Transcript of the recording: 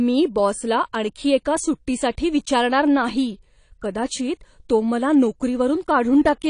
मी बॉसला आणखी एका सुट्टीसाठी विचारणार नाही. कदाचित तो मला नोकरीवरून काढून टाकेल.